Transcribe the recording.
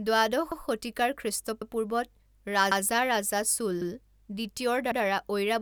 দ্বাদশ শতিকাৰ খ্ৰীষ্টপূৰ্বত ৰাজাৰাজা চোল দ্বিতীয়ৰ দ্বাৰা